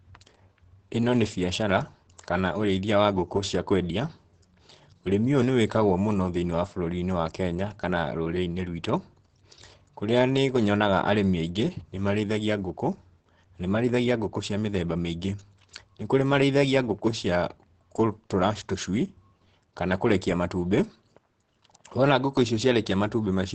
ĩno nĩ biacara kana ũrĩithia wa ngũkũ cia kwendia, ũrĩmi ũyũ nĩ wĩkagwo mũno thĩinĩ wa bũrũri-nĩ wa Kenya kana rũrĩrĩ-inĩ rwitũ, kũrĩa nĩ nyonaga arĩmi aingĩ nĩ marĩithagia ngũkũ, na nĩ marĩithagia ngũkũ cia mĩthemba mĩingĩ, nĩ kũrĩ marĩithagia ngũkũ cia gũtũra tũcui kana kũrekia matumbĩ, wona ngũkũ icio ciarekia matumbĩ macio,